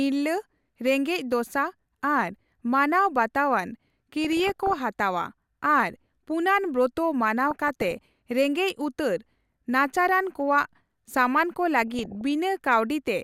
ᱱᱤᱨᱞᱟᱹ, ᱨᱮᱜᱮᱸᱡ ᱫᱚᱥᱟ ᱟᱨ ᱢᱟᱱᱟᱣᱼᱵᱟᱛᱟᱣᱟᱱ ᱠᱤᱨᱭᱟᱹ ᱠᱚ ᱦᱟᱛᱟᱣᱟ ᱟᱨ ᱯᱩᱱᱟᱱ ᱵᱨᱚᱛᱚ ᱢᱟᱱᱟᱣ ᱠᱟᱛᱮᱼ ᱨᱮᱸᱜᱮᱡ ᱩᱛᱟᱹᱨ ᱱᱟᱪᱟᱨᱟᱱ ᱠᱚᱣᱟᱜ ᱥᱟᱢᱟᱱᱠᱚ ᱞᱟᱹᱜᱤᱫ ᱵᱤᱱᱟᱹ ᱠᱟᱹᱣᱰᱤ ᱛᱮ